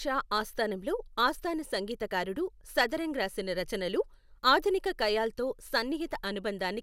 షా ఆస్థానంలో ఆస్థాన సంగీతకారుడు సదరంగ్ రాసిన రచనలు ఆధునిక ఖయాల్తో సన్నిహిత అనుబంధాన్ని